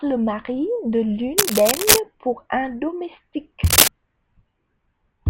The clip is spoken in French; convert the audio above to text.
le mari de l'une d'elles pour un domestique.